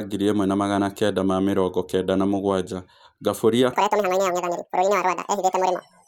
ngiri ímwe na magana kenda ma mĩ rongo kenda na mũgwanja, Ngaburi akoretwo mĩ hang'oinĩ ya ung'ethanĩ ri bũrũri-inĩ wa Rwanda ehithĩ te Mũrĩ mo.